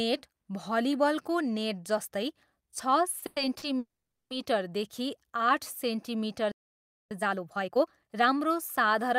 net भलिबलको net जस्तै छ सेन्टिमिटरदेखि आठ सेन्टिमिटर जालो भएको राम्रो साधारण